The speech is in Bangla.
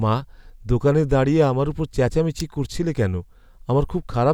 মা! দোকানে দাঁড়িয়ে আমার ওপর চেঁচামেচি করছিলে কেন? আমার খুব খারাপ